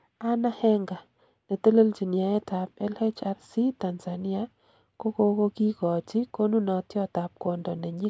Anna Henga:Netelelchin yaet tab LHRC Tanzania kogokikochi konunotyot ab kwondo nenyikan